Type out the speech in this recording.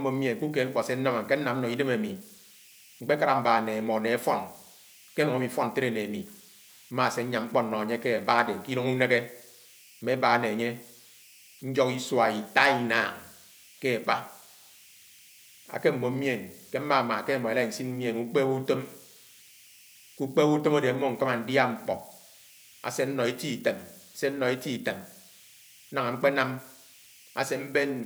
amo mien ku úkied nkpọ se nam ké nám ññọ ídem ami ñkpékétá mbá ne emọ ne afón ke anúng awifón ntélé ne ami mmá sé ñyám ñkpó nnọ an̄ye ke Aba adé ke iluñg unéghé mmé bá ne ñyọhọ isua ita, inaañ ké Aba. Akewo mien ke mma ámá ke imó ilá isin mién ukpéb utóm ku ukpéb-ittóm item nañga ñkpé nám, aseabén